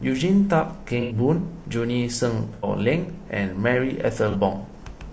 Eugene Tan Kheng Boon Junie Sng Poh Leng and Marie Ethel Bong